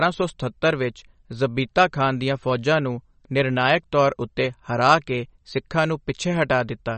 ਸੌ ਸਤੱਤਰ ਵਿੱਚ ਜ਼ਬੀਤਾ ਖ਼ਾਨ ਦੀਆਂ ਫ਼ੌਜਾਂ ਨੂੰ ਨਿਰਣਾਇਕ ਤੌਰ ਉੱਤੇ ਹਰਾ ਕੇ ਸਿੱਖਾਂ ਨੂੰ ਪਿੱਛੇ ਹਟਾ ਦਿੱਤਾ।